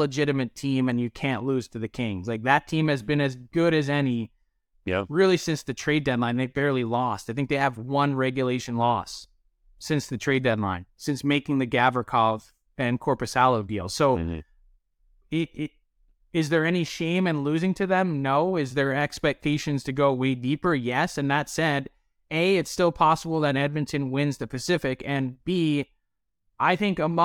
illegitimate team and you can't lose to the Kings. Like that team has been as good as any. Yeah. Really since the trade deadline, they barely lost. I think they have one regulation loss since the trade deadline, since making the Gavrikov and Korpisalo deal. So mm-hmm. it, it, is there any shame in losing to them? No. Is there expectations to go way deeper? Yes. And that said, A, it's still possible that Edmonton wins the Pacific. And B, I think among